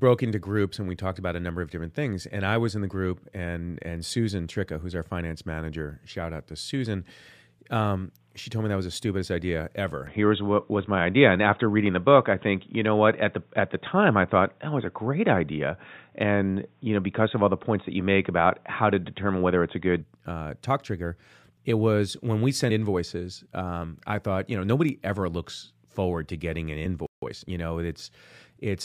broke into groups and we talked about a number of different things. And I was in the group, and and Susan Tricka, who's our finance manager, shout out to Susan. Um, she told me that was the stupidest idea ever. Here was what was my idea. And after reading the book, I think, you know what, at the at the time I thought that was a great idea. And, you know, because of all the points that you make about how to determine whether it's a good uh, talk trigger, it was when we send invoices, um, I thought, you know, nobody ever looks forward to getting an invoice. You know, it's it's